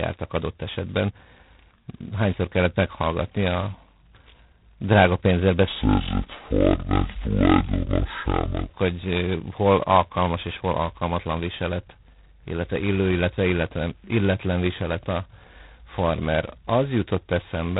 jártak adott esetben. Hányszor kellett meghallgatni a drága pénzért beszerzett farmer tulajdonosának, hogy hol alkalmas és hol alkalmatlan viselet, illetve illő, illetve illetlen, illetlen viselet a farmer. Az jutott eszembe,